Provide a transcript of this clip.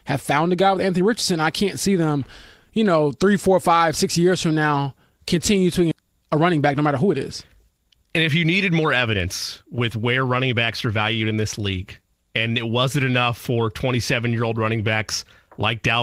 have found a guy with Anthony Richardson, I can't see them, you know, three, four, five, six years from now continue to a running back, no matter who it is. And if you needed more evidence with where running backs are valued in this league, and it wasn't enough for 27 year old running backs like Dalvin